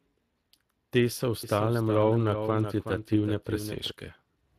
Te so v stalnem lovu na kvantitativne presežke.